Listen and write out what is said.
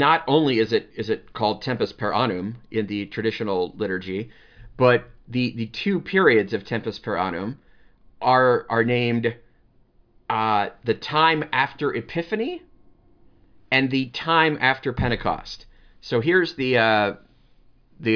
not only is it is it called tempus per annum in the traditional liturgy, but the the two periods of tempus per annum are are named uh, the time after Epiphany and the time after Pentecost. So here's the uh, the